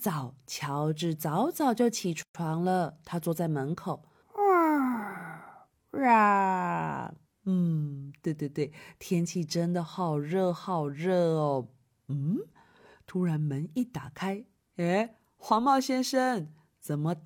早，乔治早早就起床了。他坐在门口，嗯，哇，嗯，对对对，天气真的好热，好热哦。嗯，突然门一打开，哎，黄帽先生怎么